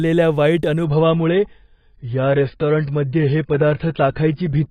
आलेल्या वाईट अनुभवामुळे या रेस्टॉरंटमध्ये हे पदार्थ चाखायची